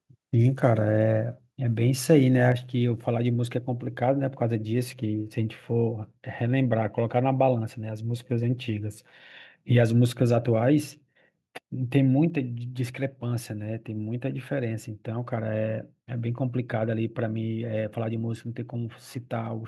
sim, cara, é, é bem isso aí, né? Acho que eu falar de música é complicado, né? Por causa disso, que se a gente for relembrar, colocar na balança, né? As músicas antigas e as músicas atuais, Tem muita di- discrepância, né? Tem muita diferença. Então, cara, é, é bem complicado ali para mim é, falar de música, não tem como citar o